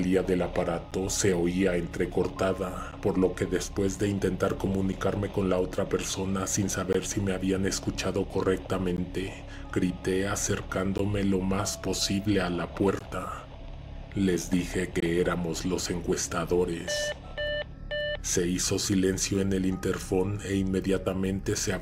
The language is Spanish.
salía del aparato se oía entrecortada, por lo que después de intentar comunicarme con la otra persona sin saber si me habían escuchado correctamente, grité acercándome lo más posible a la puerta. Les dije que éramos los encuestadores. Se hizo silencio en el interfón e inmediatamente se